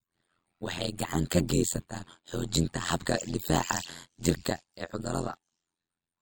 Waxay gacan ka geysataa xoojinta habka difaaca jirka ee cudurrada.